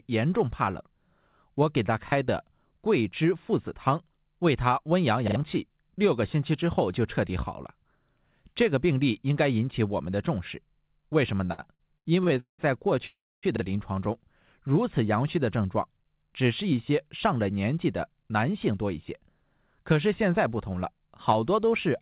严重怕冷。我给他开的桂枝附子汤，为他温阳阳气，六个星期之后就彻底好了。这个病例应该引起我们的重视，为什么呢？因为在过去的临床中，如此阳虚的症状，只是一些上了年纪的男性多一些，可是现在不同了。好多都是